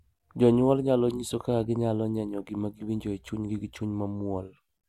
Jonyuol nyalo nyiso kaka ginyalo nyenyo gima giwinjo e chunygi gi chuny mamuol,